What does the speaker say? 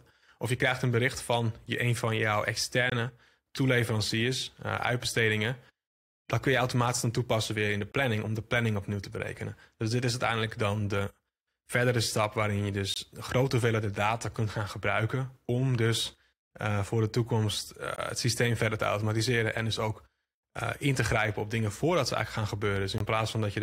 Of je krijgt een bericht van je, een van jouw externe toeleveranciers, eh, uitbestedingen. Dat kun je automatisch dan toepassen weer in de planning om de planning opnieuw te berekenen. Dus dit is uiteindelijk dan de verdere stap waarin je dus grote hoeveelheden data kunt gaan gebruiken om dus eh, voor de toekomst eh, het systeem verder te automatiseren en dus ook eh, in te grijpen op dingen voordat ze eigenlijk gaan gebeuren. Dus in plaats van dat je